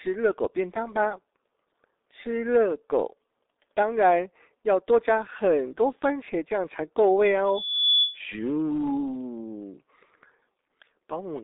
吃热狗便当吧。吃热狗，当然要多加很多番茄酱才够味哦。咻，保姆